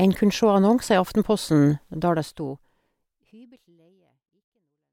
En kunne sjå annonser i Aftenposten der det stod Hybel til leie, ikke nordlending.